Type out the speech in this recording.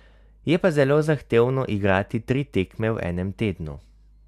Je pa zelo zahtevno igrati tri tekme v enem tednu.